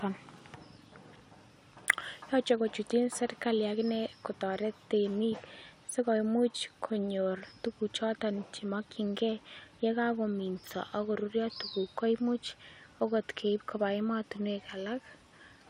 Yoche kochuten serkali agine kotoret temik sikoimuch konyor tuguchoton chemokyingei yegan kominso ak korurio tuguk koimuch ogot keib koba emotinwek alak